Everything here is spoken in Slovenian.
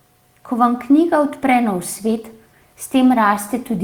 Ko vam knjiga odpre nov svet, s tem raste tudi